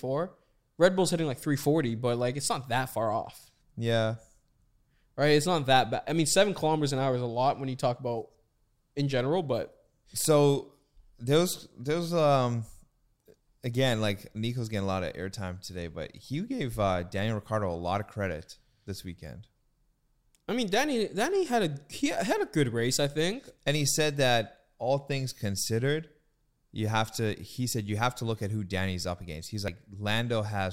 Red Bull's hitting like 340, but like it's not that far off. Yeah. Right? It's not that bad. I mean, 7 kilometers an hour is a lot when you talk about in general, but so there's there's um again, like Nico's getting a lot of airtime today, but he gave uh, Daniel Ricciardo a lot of credit this weekend. I mean, Danny Danny had a he had a good race, I think. And he said that all things considered, you have to. He said you have to look at who Danny's up against. He's like Lando has